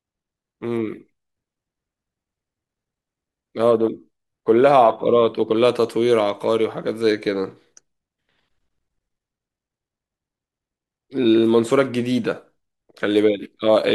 امم اه دم- كلها عقارات وكلها تطوير عقاري وحاجات زي كده المنصوره الجديده خلي بالك اه